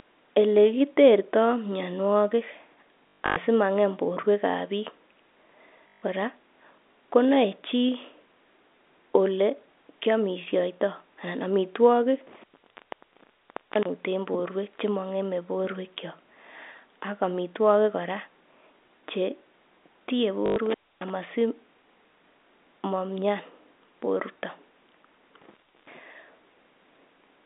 ele kiterto mianwogik asimang'em borwek ab biik kora konae chi ole kiamisioitoi anan amitwogik en borwek. Che mang'eme borwekyok amitwogik kora che tiiye borwek asimomian borto.